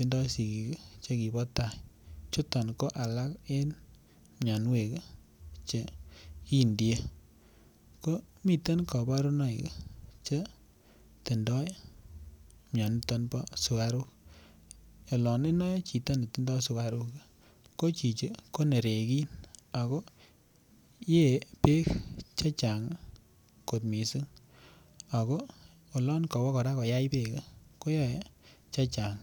kitindoi sigik che kibo tai chuton ko alak en mianwek Che kindie ko miten kabarunoik Che tindoi mianito bo sukaruk olon inoe chito netindoi sukaruk ko chichi ko nerekin ago ye bek chechang kot mising ago oloon kowo abakora koyai bek koyoe bek chechang